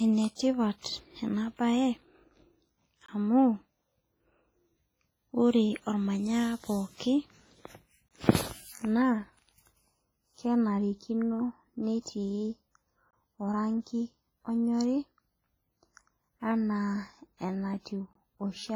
Enetipat enabae amu ore ormanyara pooki na kenarikino netii orangi onyori ana enatiu